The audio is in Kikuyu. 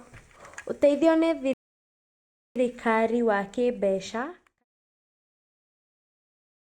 ũteithio nĩthirikari wakĩmbeca kana rĩmwe nĩmagĩũkaga hamwe